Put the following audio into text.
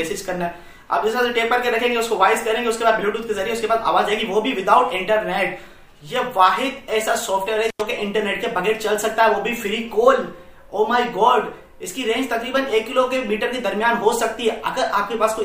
message करना है आप जिस तरह से टेप करके रखेंगे उसको वॉइस करेंगे उसके बाद ब्लूटूथ के जरिए उसके बाद आवाज आएगी वो भी विदाउट इंटरनेट ये वाहिद ऐसा सॉफ्टवेयर है कि इंटरनेट के बगैर चल सकता है वो भी free call oh my god इसकी रेंज तकरीबन एक किलो के दरमियान हो सकती है अगर आपके पास कोई